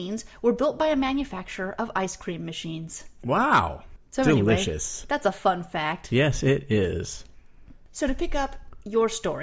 were built by a manufacturer of ice cream machines. Wow. So Delicious. Anyway, that's a fun fact. Yes, it is. So to pick up your story,